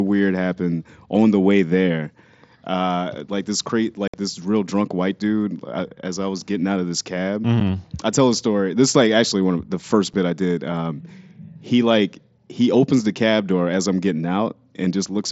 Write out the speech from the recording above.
weird happened on the way there. Uh, like this crate, like this real drunk white dude. I, uh, as I was getting out of this cab, mm-hmm. I tell a story. This is like actually one of the first bit I did. Um, he like he opens the cab door as I'm getting out and just looks